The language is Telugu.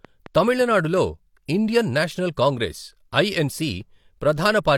తమిళనాడులో ఇండియన్ నేషనల్ కాంగ్రెస్, ఐఎన్సి ప్రధాన